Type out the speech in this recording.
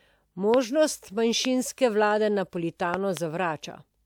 Možnost manjšinske vlade Napolitano zavrača.